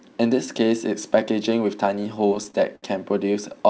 in this case it's packaging with tiny holes that can produce